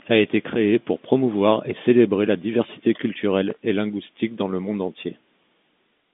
a été créée pour promouvoir et célébrer la diversité culturelle et linguistique dans le monde entier.